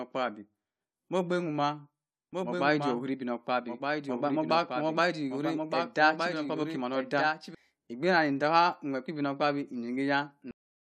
okpabi moh ogbe womma moh ogbsak edik oheri obinokpabi moh gbaak idik ore edah che obinokpabo odomaneda ogbera ntagha nwer keh obin okpabi nyin ki eyan